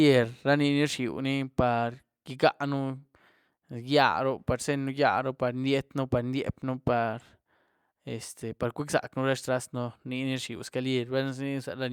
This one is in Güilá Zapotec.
ra nini rzhieuni par icáënu gyíaaru, par izeinyën gyíaaru, par indiet´ën, par indiepyën, par, este, par cuïec´zac´ën ra xtrastën, nini rzhieu zcalier, balna za inyieënu za